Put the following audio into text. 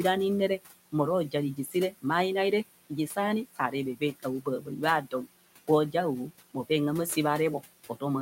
haara ni nere mo ro ja reje saare ma inai re reje saani saa re bheven aabaabae bha don. gwa o bhoven hama saa bho a rebo hotom